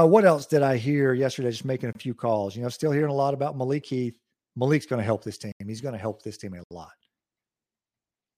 what else did I hear yesterday? Just making a few calls. You know, still hearing a lot about Malik Heath. Malik's going to help this team. He's going to help this team a lot.